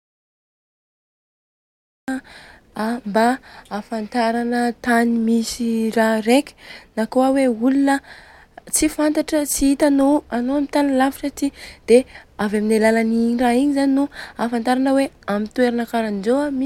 mba afantarana tany misy raha reka. Na kôa hoe olona tsy fantantra tsy itanô anô amin'ny tany lavitra ty dia avy amin'ny alalan'ny le igny. Raha igny zany no ahafantarana hoe amin'ny toerana karanzô a